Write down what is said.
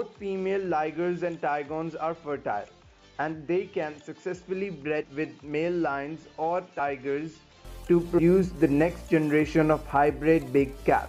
Both female ligers and tigons are fertile and they can successfully bred with male lions or tigers to produce the next generation of hybrid big cats.